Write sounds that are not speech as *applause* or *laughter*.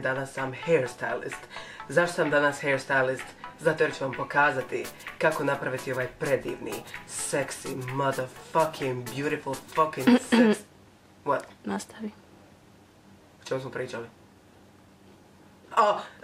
danas sam hairstylist. Zašto sam danas hairstylist? Zato jer ću vam pokazati kako napraviti ovaj predivni, sexy, motherfucking, beautiful, fucking sex... *clears throat* What? Nastavi. O čemu smo pričali?